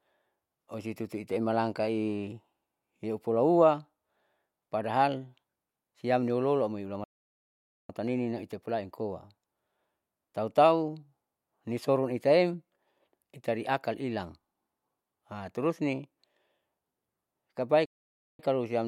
ositutuita emalangkai yeupulaua padahal siam niolaola niulamatan nininam itapulain koa tahu tahu nisorun itaem itari akal ilam terus ini kabaik kalosiam